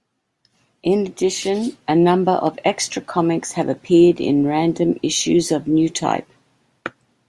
In addition, a number of extra comics have appeared in random issues of "Newtype".